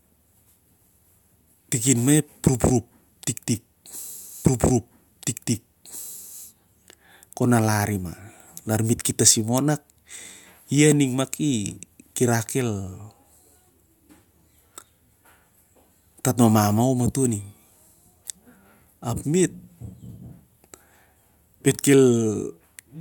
tikin mah ep rup tiktik kon alari mah- lar me't ki tasim on na i aning mah kirak el stat amam mah omatol ning. Ap me't ki